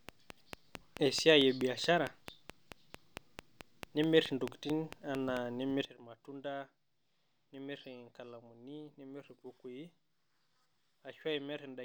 esiai e biashara nimirr intokitin enaa nimirr irmatunda, nimirr inkalamuni, nimirr imbukui ashu imirr indaiki